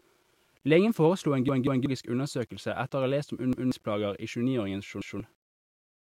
Legen foreslo en gynekologisk undersøkelse etter å ha lest om underlivsplager i 29-åringens journal.